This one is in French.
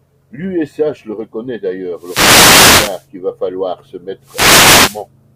L’USH le reconnaît d’ailleurs lorsqu’elle déclare qu’il va falloir se mettre en mouvement.